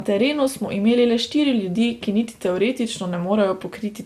terenu smo imeli le štiri ljudi, ki niti teoretično ne morejo pokriti